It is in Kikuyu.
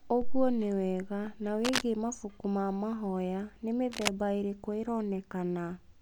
ũguo nĩ wega. Na wĩgie mabuku ma mahoya nĩ mĩtemba ĩrĩkũ ĩronekana?